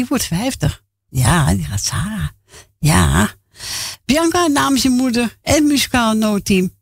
wordt 50. Ja, die gaat Sarah. Ja. Bianca namens je moeder en Muzikaal muzikale team